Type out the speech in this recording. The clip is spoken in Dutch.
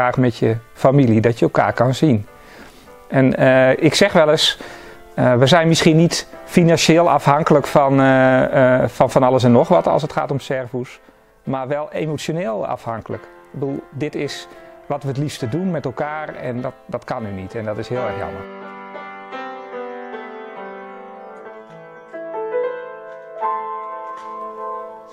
met je familie, dat je elkaar kan zien. En ik zeg wel eens, we zijn misschien niet financieel afhankelijk van, van van alles en nog wat als het gaat om servus, maar wel emotioneel afhankelijk. Ik bedoel, dit is wat we het liefste doen met elkaar en dat, dat kan nu niet en dat is heel erg jammer.